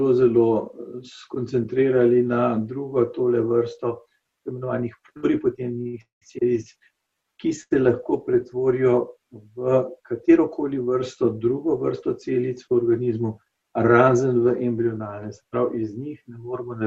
zelo skoncentrirali na drugo tole vrsto, imenovanih pluripotentnih celic, ki se lahko pretvorijo v katero koli vrsto, drugo vrsto celic v organizmu, razen v embrionalne, spravo iz njih ne moramo